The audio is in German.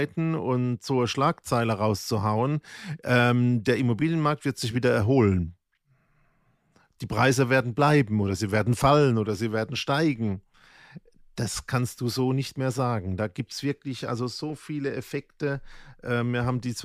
und zur Schlagzeile rauszuhauen, ähm, der Immobilienmarkt wird sich wieder erholen die Preise werden bleiben oder sie werden fallen oder sie werden steigen. Das kannst du so nicht mehr sagen. Da gibt es wirklich also so viele Effekte. wir äh, haben die